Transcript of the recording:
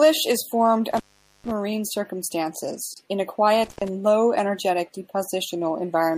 Flysch is formed marine circumstances, in a quiet and low-energetic depositional environment.